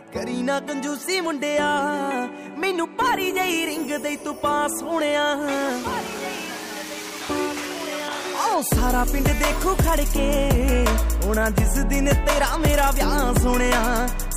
ਕਰੀ ਨਾ ਕੰਜੂਸੀ ਮੁੰਡਿਆ ਮੈਨੂੰ ਭਾਰੀ ਜਈ ਰਿੰਗ ਦੇ ਤੂੰ ਪਾਸ ਹੋਣਿਆ ਓ ਸਾਰਾ ਪਿੰਡ ਦੇਖੂ ਖੜ ਕੇ ਉਹਨਾਂ ਜਿਸ ਦਿਨ ਤੇਰਾ ਮੇਰਾ ਵਿਆਹ ਸੋਹਣਿਆ